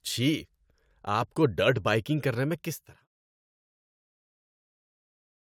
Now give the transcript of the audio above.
چھی۔ آپ کو ڈرٹ بائیکنگ کرنے میں کس طرح مزہ آتا ہے جبکہ آپ پوری طرح